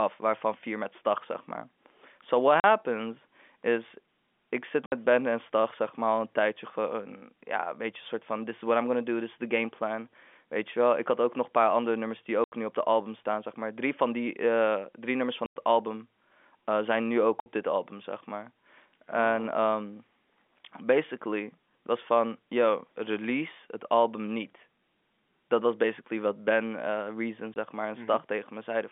af, waarvan vier met Stag zeg maar. So what happens is, ik zit met Ben en Stag zeg maar al een tijdje ja, een beetje een soort van, this is what I'm gonna do, this is the game plan. Weet je wel, ik had ook nog een paar andere nummers die ook nu op de album staan, zeg maar. Drie van die, eh, drie nummers van dat album eh, zijn nu ook op dit album, zeg maar. En um, basically was van, yo, release het album niet. Dat was basically wat Ben eh, Reason, zeg maar, een stag mhm. tegen me zeiden